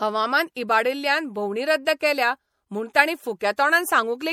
हवामान इबाडिल्ल्यान भोंवडी रद्द केल्या म्हूण ताणीं फुक्या तोंडान सांगूक